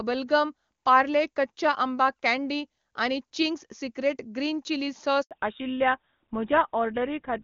bubble gum, Parle कच्चा आंबा candy आनी Ching's secret green chilli sauce आशिल्ल्या म्हज्या ऑर्डरी खातीर